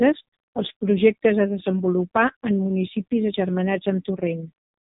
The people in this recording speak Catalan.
els projectes a desenvolupar en municipis agermanats amb Torrent.